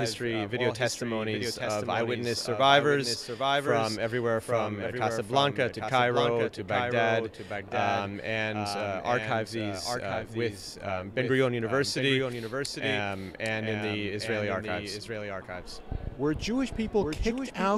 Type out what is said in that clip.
um, oral history video testimonies of eyewitness survivors from everywhere from Casablanca to Cairo to Baghdad um, and uh, archive these uh, with um, Ben Gurion University um, and in the Israeli archives. Were Jewish people